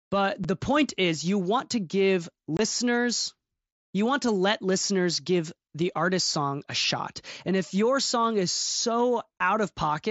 But the point is, you want to give listeners, you want to let listeners give the artist's song a shot. And if your song is so out of pocket